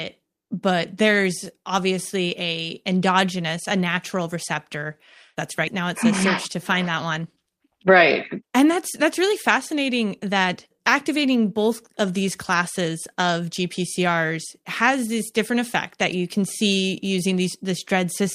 it, but there's obviously a endogenous, a natural receptor that's now it's a oh, search to find that one. Right. And that's that's really fascinating that activating both of these classes of GPCRs has this different effect that you can see using these this dread system,